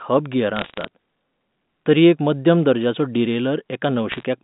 Hub गियरां आसतात. तरी एक मध्यम दर्जाचो डिरेलर एका नवशिक्याक